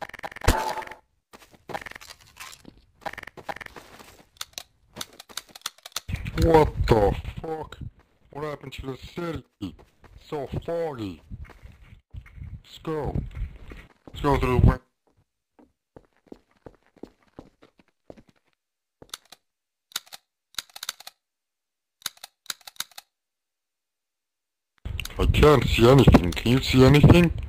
What the fuck? What happened to the city? It's so foggy. Let's go go the window. I can't see anything. Can you see anything?